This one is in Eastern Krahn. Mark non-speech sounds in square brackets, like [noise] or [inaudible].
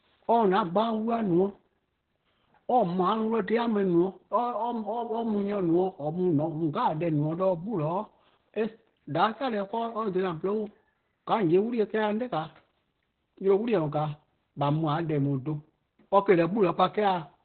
no-', [hesitation] or mu nyor no-' :or mu-a deh 'jeh no-' 'de 'gbu, [hesitation] 'dha a za-dih glu 'de :wor or zela :on :gwluhuh'. :ka :on 'ye-a 'wli-eh, 'de oe 'da 'on 'dae: 'yle :wli-eh :daa :a mu :a 'ye deh :yeh ;da dhen. Or se-' 'de 'gbu pa 'de or 'da